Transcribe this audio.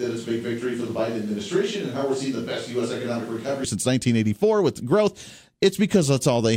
that it's a big victory for the Biden administration and how we're seeing the best U.S. economic recovery since 1984 with growth? It's because that's all they